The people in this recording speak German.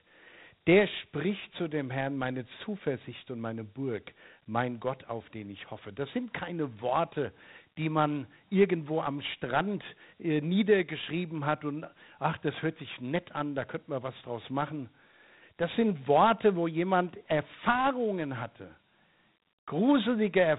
der spricht zu dem Herrn, meine Zuversicht und meine Burg, mein Gott, auf den ich hoffe. Das sind keine Worte, die man irgendwo am Strand äh, niedergeschrieben hat und ach, das hört sich nett an, da könnten wir was draus machen. Das sind Worte, wo jemand Erfahrungen hatte, gruselige